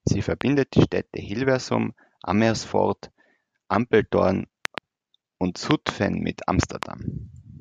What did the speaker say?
Sie verbindet die Städte Hilversum, Amersfoort, Apeldoorn und Zutphen mit Amsterdam.